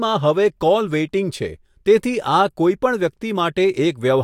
હવે call waiting છે, તેથી આ કોઈ પણ વ્યક્તિ માટે એક